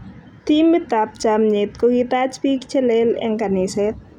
Timit ab chamiet kokitach biik chelel eng kaniset